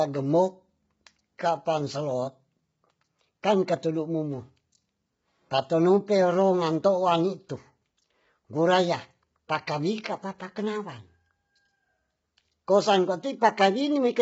gemok ka'pan selot kan ka'telo mumuk patonuperouman to wani'tu guraya paka'mikapaka nawang kosan koti pakawinnu